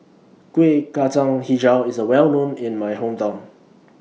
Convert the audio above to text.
Kueh Kacang Hijau IS A Well known in My Hometown